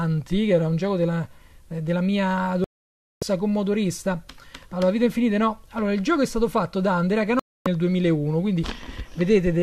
avanti, che era un gioco della, eh, della mia adolescenza commodorista. Allora, vita infinite no. Allora, il gioco è stato fatto da Andrea Canobbi nel 2001, quindi vedete, de,